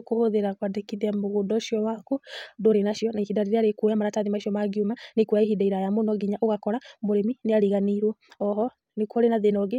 ũkũhũthĩra kũandĩkithia mũgũnda ũcio waku ndũrĩ nacio na ihinda rĩrĩa rĩkuo maratathi macio mangiuma, nĩ ikuoya ihinda iraya mũno nginya ũgakora mũrĩmi nĩ ariganĩirwo. Oho nĩ kũrĩ na thĩna ũngĩ